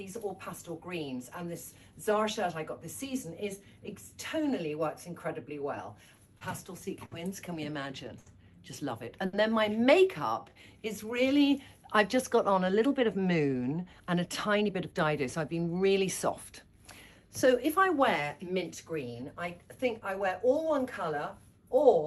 these are all pastel greens, and this Zara shirt I got this season is tonally works incredibly well. Pastel sequins, can we imagine? Just love it. And then my makeup is really, I've just got on a little bit of moon and a tiny bit of Dido, so I've been really soft. So if I wear mint green, I think I wear all one colour or